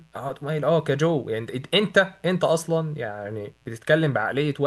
اه مايل اه كجو يعني انت انت انت اصلا يعني بتتكلم بعقليه